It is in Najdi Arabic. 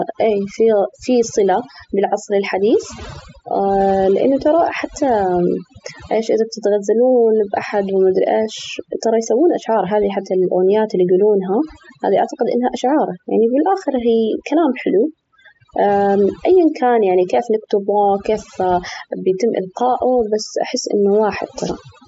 في صلة بالعصر الحديث لأنه ترى حتى إيش إذا بتتغزلون بأحد وما أدري إيش، ترى يسوون أشعار هذي حتى الأغنيات اللي يجولونها، هذي أعتقد إنها أشعار، يعني بالأخر هي كلام حلو، أمم، أيًا كان يعني كيف يكتبوه، كيف بيتم إلقاؤه، بس أحس أنه واحد ترى.